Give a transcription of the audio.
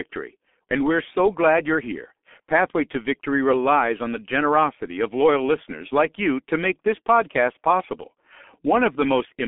Victory, and we're so glad you're here. Pathway to Victory relies on the generosity of loyal listeners like you to make this podcast possible. One of the most